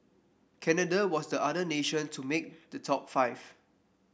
Canada was the other nation to make the top five